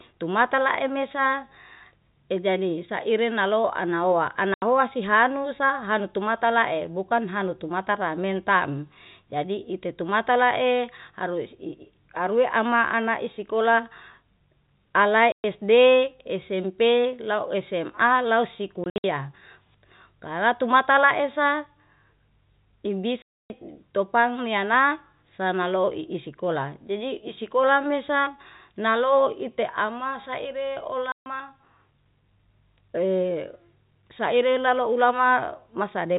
tumata lae mesa e jadi saire nalo anaoa ana loa sihanusa tumata lae bukan hanu tumata ramenta taem. Jadi itu tumata lae harus i, arue ama ana isikola alae esde, esempe, lau esema, lau sikuliah. Karatumata laesa ibisae topang ni ana sa naloi isikola. Jaji isikolan mesa naloo itiama saire olama saire lalou ulama masa